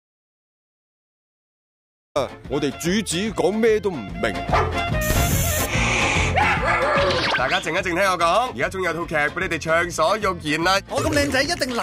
噶，我哋主子讲咩都唔明。大家静一静，听我讲。而家仲有套剧俾你哋畅所欲言啦！我咁靓仔，一定男